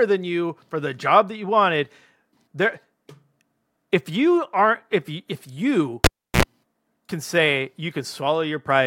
than you for the job that you wanted. There if you aren't if you if you can say you can swallow your pride